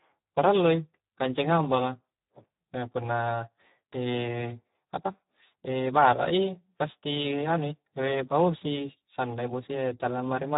paralloi kancang i hambang a, ka punna apa bara' i pasti anui pahosi i sanna' i bosia ia tala mari